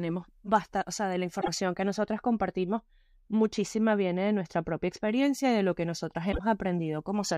ponemos basta, o sea, de la información que nosotras compartimos, muchísima viene de nuestra propia experiencia y de lo que nosotras hemos aprendido como seres